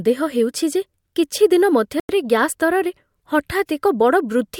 ହେଉଛି ଯେ କିଛି ଦିନ ମଧ୍ୟରେ ଗ୍ୟାସ୍ ଦରରେ ହଠାତ୍ ଏକ ବଡ଼ ବୃଦ୍ଧି